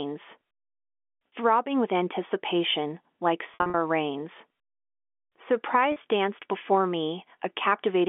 veins. Throbbing with anticipation, like summer rains. Surprise danced before me, a captivating